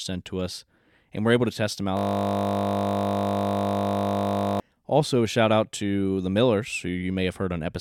sent to us, and we're able to test them out Also, a shout out to the Millers, who you may have heard on